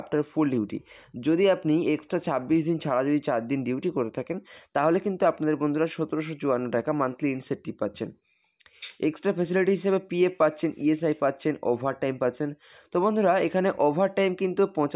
after ফুল duty যদি আপনি extra ছাব্বিশ দিন ছাড়া যদি চার দিন ডিউটি করে থাকেন তাহলে কিন্তু আপনাদের বন্ধুরা সতেরোশো চুয়ান্ন টাকা মান্থলি ইনসেন্টিভ পাচ্ছেন এক্সট্রা ফ্যাসিলিটি হিসেবে পিএফ পাচ্ছেন ইএসআই e পাচ্ছেন ওভার টাইম পাচ্ছেন তো বন্ধুরা এখানে ওভার টাইম কিন্তু